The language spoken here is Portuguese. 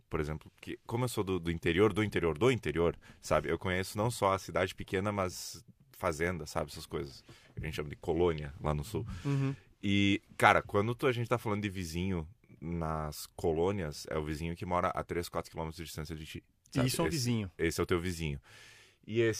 por exemplo, que como eu sou do, do, interior, do interior, do interior, sabe? Eu conheço não só a cidade pequena, mas fazenda, sabe? Essas coisas. A gente chama de colônia lá no sul. Uhum. E, cara, quando tu, a gente está falando de vizinho nas colônias, é o vizinho que mora a 3, 4 quilômetros de distância de ti. Sabe? Isso é o esse, vizinho. Esse é o teu vizinho. E esse